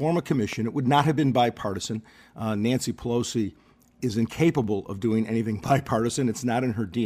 form a commission. It would not have been bipartisan. Uh, Nancy Pelosi is incapable of doing anything bipartisan, it's not in her